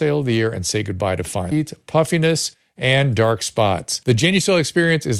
sale of the year and say goodbye to fine feet, puffiness, and dark spots. The Genucel experience is